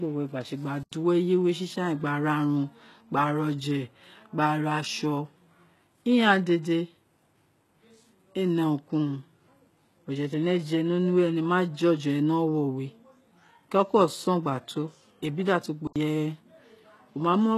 gba ogho gba se gba do eye sisan gba ra run, gba ra oje, gba ra aso, ighaan dede ene urunki urun oje ti ene je ni onuwe, ene ma je oje we ni owowo we keke oson gba to ebi datu kpa ireye ren wo ma mo